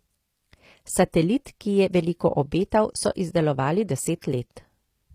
Satelit, ki je veliko obetal, so izdelovali deset let.